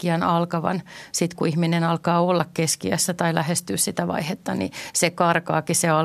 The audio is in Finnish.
alkavan. Sitten kun ihminen alkaa olla keskiässä tai lähestyä sitä vaihetta, niin se karkaakin se